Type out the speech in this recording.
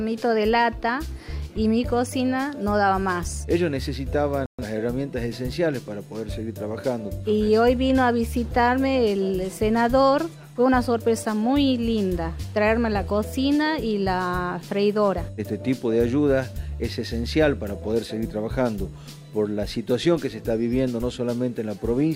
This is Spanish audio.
hornito de lata y mi cocina no daba más. Ellos necesitaban las herramientas esenciales para poder seguir trabajando. Y hoy vino a visitarme el senador fue una sorpresa muy linda traerme la cocina y la freidora. Este tipo de ayuda es esencial para poder seguir trabajando por la situación que se está viviendo no solamente en la provincia,